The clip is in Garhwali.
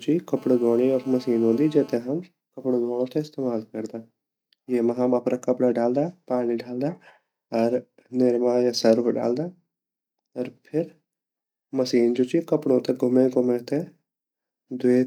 ची कपडा ध्वांडे योक मशीन वोन्दि जेते हम कपडा ध्वांडो ते इस्तेमाल करदा येमा हम अपरा कपडा डालदा अर निरमा या सर्फ डालदा अर फिर मशीन जु ची कपड़ु ते घूमे घूमे ते कपड़ु ते ध्वे